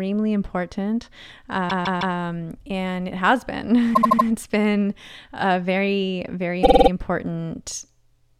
important. Um, and it has been. It's been a very, very important,